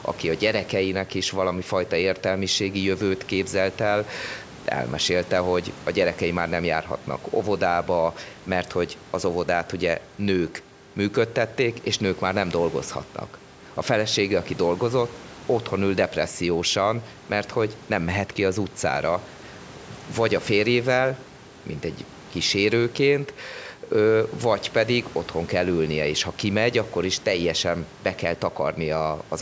aki a gyerekeinek is valami fajta értelmiségi jövőt képzelt el, elmesélte, hogy a gyerekei már nem járhatnak óvodába, mert hogy az óvodát ugye nők működtették, és nők már nem dolgozhatnak. A felesége, aki dolgozott, otthon ül depressziósan, mert hogy nem mehet ki az utcára. Vagy a férjével, mint egy kísérőként, vagy pedig otthon kell ülnie, és ha kimegy, akkor is teljesen be kell takarni a, az